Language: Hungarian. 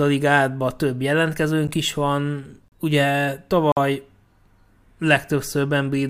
gátba több jelentkezőnk is van, ugye tavaly legtöbbször Ben